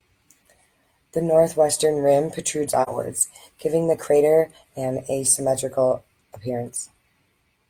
The northwestern rim protrudes outwards, giving the crater an asymmetrical appearance.